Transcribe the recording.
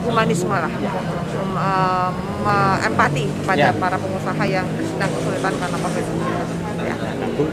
humanisme lah ya. um, um, empati kepada ya. para pengusaha yang sedang kesulitan karena covid ya. Bu,